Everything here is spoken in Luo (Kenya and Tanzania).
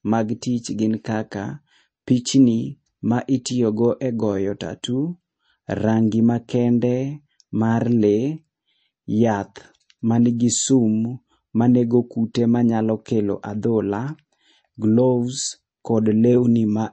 mag tich gin kaka pichni ma itiyo godo egoyo tatoo, rangi makende mar lee, yath man gi sum manego kute manyalo kelo adhola, gloves kod lewni ma